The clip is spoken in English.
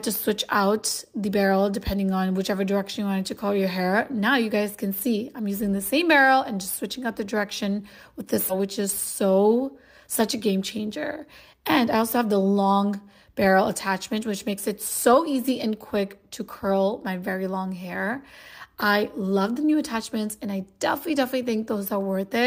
to switch out the barrel depending on whichever direction you wanted to curl your hair. Now you guys can see I'm using the same barrel and just switching out the direction with the same which is so, such a game changer. And I also have the long barrel attachment, which makes it so easy and quick to curl my very long hair. I love the new attachments and I definitely, definitely think those are worth